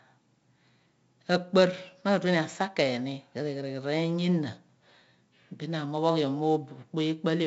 akparh na ka tue asa ken ni r eeny ehna bin na amophoghiom mooboph akpuy iinu ikpo ahle